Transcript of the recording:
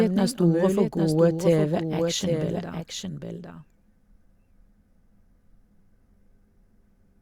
stemning, og mulighetene er store for gode tv-actionbilder.